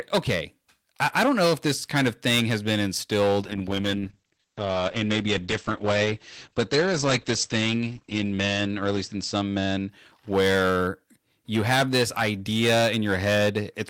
Okay, I, I, don't know if this kind of thing has been instilled in women. Uh, in maybe a different way, but there is like this thing in men, or at least in some men, where you have this idea in your head. It's